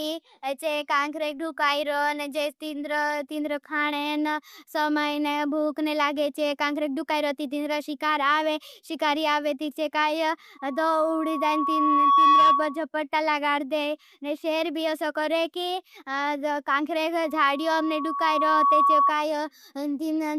की चे। कांखरेग दुखाईरो ने जे स्तिंद्र तिंद्र खाणेन समयने भूखने लागे। चे कांखरेग दुखाईरो ती तिंद्र शिकार आवे शिकारी आवे। ती चे काई दो उड़ी जाएं। तिंद्रे उपर